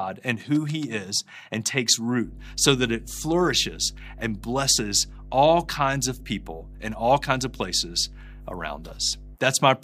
God and who He is and takes root so that it flourishes and blesses all kinds of people in all kinds of places around us? That's my